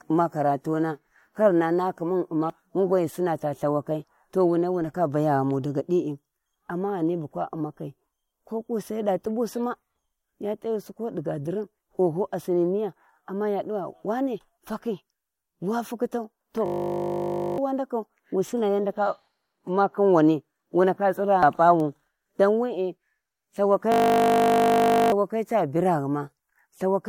umma karatuna, kar hina nahamun umma karatunu mu gwan ghi sinna ca lthawakai to wunai wu ndaka baya ghamu daga dii amma ghani bu wa umnakai kaƙu sai yada y'ɓusi ma ya t`ayusi kodi gadirum oho a sinni miya amma ya diva wane takhi wa fukhitau to wa ndakau wi sinna yan ndaka ummuni khin wani wu ndaka tsira a p'iyau lthawakai ca bira ghuma lthwatukai